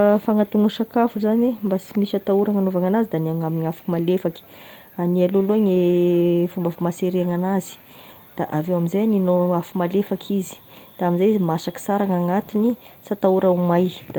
fagnatogno sakafo zagny, mba sy misy atahoragna agnaovagna anazy, de agnia amin'ny afo malefaky agnia aloha ny fomba fimaserena anazy, da avy eo amin'izay agninao afo malefaky izy, de amin'izay masaky sara gn'agnatigny, sy atahora ho may da